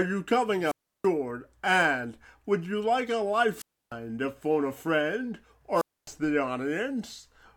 you coming short? And would you like a lifeline to phone a friend or ask the audience?